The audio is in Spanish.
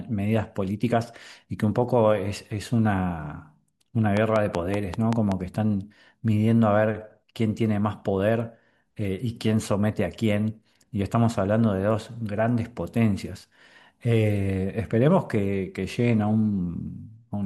medidas políticas y que un poco es, es una, una guerra de poderes, ¿no? Como que están midiendo a ver quién tiene más poder eh, y quién somete a quién. Y estamos hablando de dos grandes potencias. Eh, esperemos que, que lleguen a un, a un